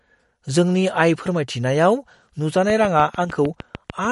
जोंनि आय फोरमायथियाव नुजानाय राङा आंखौ